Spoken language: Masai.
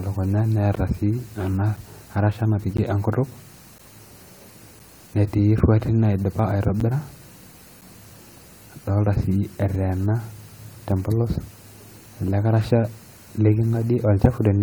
elukunya neeta sii ena arasha napiki enkutuk netii irruati naidipa aitobira adolta sii eteena tempolos ele karasha leking'adie olchafu teniyas